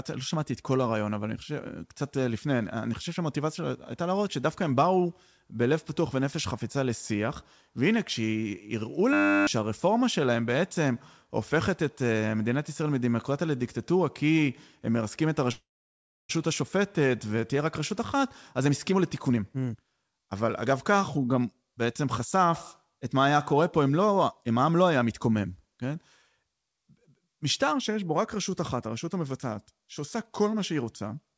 לא שמעתי את כל הרעיון, אבל אני חושב, קצת אה, לפני, אני חושב שהמוטיבציה הייתה להראות שדווקא הם באו בלב פתוח ונפש חפיצה לשיח, והנה, כשיראו שהרפורמה שלהם בעצם הופכת את אה, מדינת ישראל מדמוקרטיה לדיקטטורה, כי הם מרסקים את הרשות השופטת ותהיה רק רשות אחת, אז הם הסכימו לתיקונים. Mm. אבל אגב כך, הוא גם בעצם חשף את מה היה קורה פה אם, לא, אם העם לא היה מתקומם, כן? משטר שיש בו רק רשות אחת, הרשות המבצעת, שעושה כל מה שהיא רוצה,